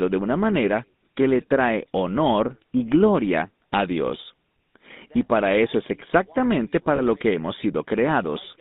de una manera que le trae honor y gloria a Dios. Y para eso es exactamente para lo que hemos sido creados